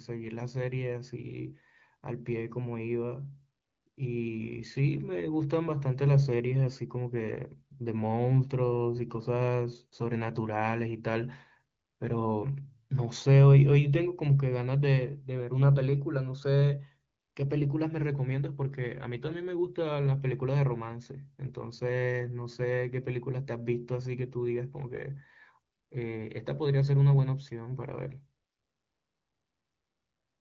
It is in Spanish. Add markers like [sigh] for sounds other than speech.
seguir la serie así al pie como iba. Y sí, me gustan bastante las series así como que de monstruos y cosas sobrenaturales y tal, pero no sé, hoy, hoy tengo como que ganas de, de ver una película, no sé qué películas me recomiendas porque a mí también me gustan las películas de romance, entonces no sé qué películas te has visto así que tú digas como que eh, esta podría ser una buena opción para ver. [laughs]